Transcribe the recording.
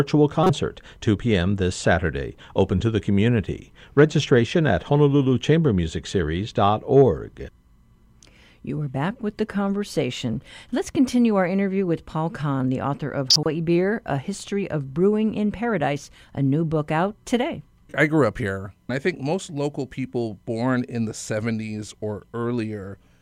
virtual concert, 2 p.m. this Saturday, open to the community. Registration at honoluluchambermusicseries.org. You are back with the conversation. Let's continue our interview with Paul Kahn, the author of Hawaii Beer, A History of Brewing in Paradise, a new book out today. I grew up here. And I think most local people born in the 70s or earlier